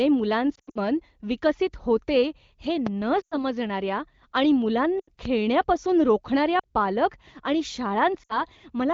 मुलांचे मन विकसित होते हे न समजणाऱ्या आणि मुलांना खेळण्यापासून रोखणाऱ्या पालक आणि शाळांचा मला